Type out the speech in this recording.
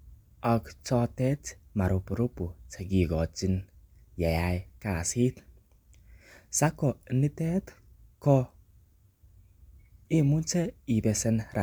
ak chotet maruburubu che kikochin yeai kasit. Sacco nitet ko imuche ibesen